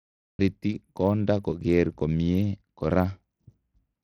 Toretii kondaa kogeer komie kora